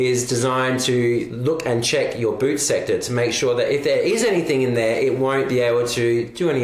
is designed to look and check your boot sector to make sure that if there is anything in there, it won't be able to do any